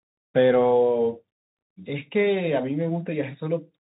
Pero es que a mí me gusta viajar solo